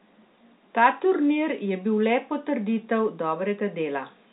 Ta turnir je bil le potrditev dobrega dela.